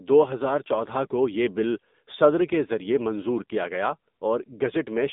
دو ہزار چودہ کو یہ بل صدر کے ذریعے منظور کیا گیا اور گزٹ میں